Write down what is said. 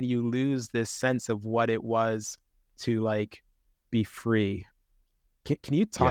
and you lose this sense of what it was to like be free. Can, can you talk